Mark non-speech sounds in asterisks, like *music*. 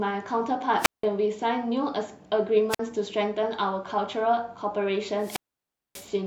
my counterparts and we signed new *unintelligible* agreements to strengthen our cultural cooperation exchanges